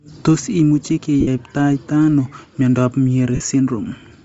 os imuchi kiyaptaita ano miondop Myhre syndrome?